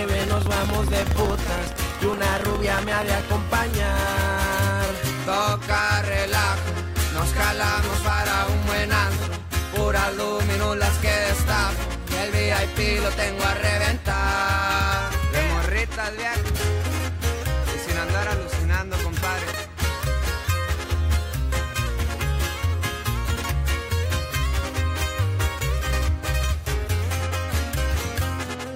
bebés nos vamos de putas, y una rubia me ha de acompañar. Toca relajo, nos jalamos para un buen antro, Pura luminulas que destapo, y el VIP lo tengo